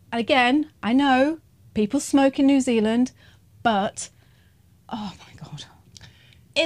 again, I know people smoke in New Zealand, but oh my God,